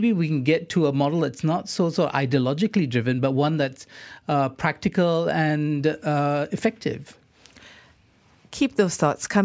we can get to a model that's not so so ideologically driven, but one that's uh, practical and uh, effective keep those thoughts